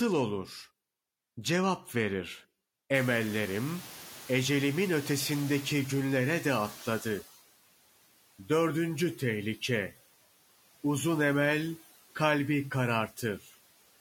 olur? Cevap verir. Emellerim, ecelimin ötesindeki günlere de atladı. Dördüncü tehlike. Uzun emel kalbi karartır.